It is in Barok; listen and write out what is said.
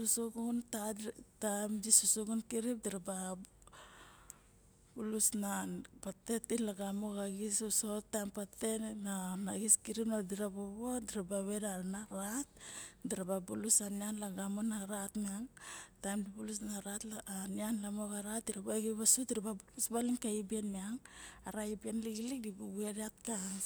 susu xun ta dira bulus na patete te lamo xa xis uso taem patete na xis kirip na vovo dira bulus lagamo xana rat taem di bulus a nian lagamo xana rat miang diraba xip osu dira bulus baling ka iben miang ara ibe lixilik dibu vet yak ka